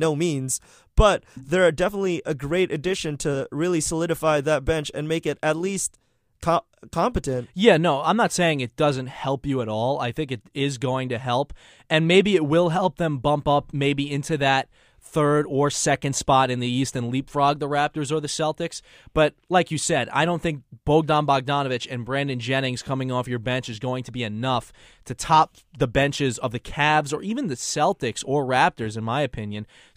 no means, but they're definitely a great addition to really solidify that bench and make it at least co- competent. Yeah, no, I'm not saying it doesn't help you at all. I think it is going to help and maybe it will help them bump up maybe into that third or second spot in the East and leapfrog the Raptors or the Celtics. But like you said, I don't think Bogdan Bogdanovich and Brandon Jennings coming off your bench is going to be enough to top the benches of the Cavs or even the Celtics or Raptors, in my opinion.